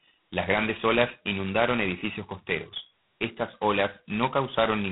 Las grandes olas inundaron edificios costeros; estas olas no causaron